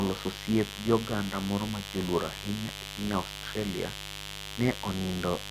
oloso osiep gi oganda moro ma ji oluoro ahinya e piny Australia ne onindo